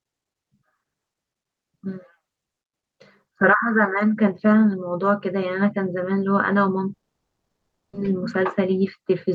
مم. صراحة زمان كان فعلا الموضوع كده يعني أنا كان زمان اللي هو أنا ومامتي المسلسل يجي في التلفزيون